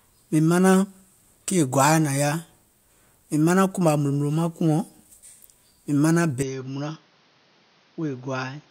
mìŋ manaŋ kèè gɔ̀aa nȧŋ yaȧ, kùmȧ mùnlò mùnlò maŋ kùȧŋ, mìŋ manaŋ bɛ̀ɛ̀ mùnlaŋ wèè gɔ̀aa,